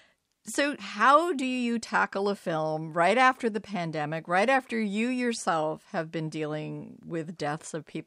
So, how do you tackle a film right after the pandemic, right after you yourself have been dealing with deaths of people